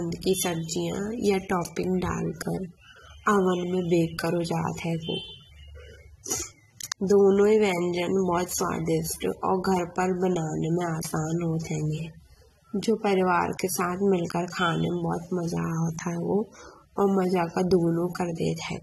की सब्जियाँ या टॉपिंग डाल कर ओवन मा बेक करो जात हेगो। दोनों व्यंजन भोत स्वादिष्ट और घर पर बनन मा आसान होत हेन्गे। जो परिवार के साथ खाने में भोत मज़ा अवत हेगो। और मज़ा का दुगनो कर देत